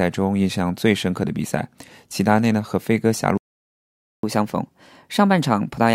赛中印象最深刻的比赛。齐达内呢和飞哥狭路相逢。上半场，葡萄